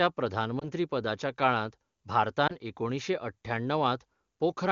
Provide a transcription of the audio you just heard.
प्रधानमंत्रीपदाच्या काळांत भारतान एकुणीशें अठ्याण्णव त पोखराण